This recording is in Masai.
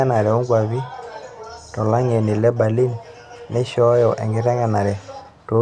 onkwapi tolangeni le Berlin neishoyo enkitengenare